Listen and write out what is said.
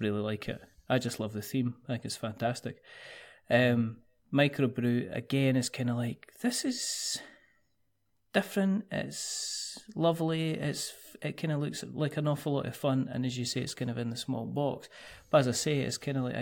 really like it. I just love the theme. I think it's fantastic. Um, Microbrew again is kind of like this is different. It's lovely. It's it kind of looks like an awful lot of fun, and as you say, it's kind of in the small box. But as I say, it's kind of like I